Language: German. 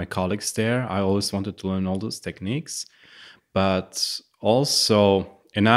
my colleagues there. I always wanted to learn all those techniques, but also in